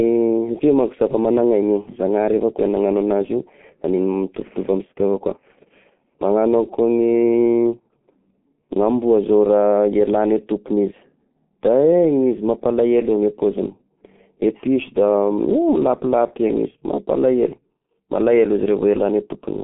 satria manko zava-managnainy io, zagnahary avaokoa nagnano enazy aniny mitovitovy aminsika avao koa, magnano ako gne amboa zao raha elane tompony izy, da egny izy mapalahelo egny e pôziny, e piso da, egny izy milapilapy egny izy, mampalahelo malahelo izy raha vao elane tompony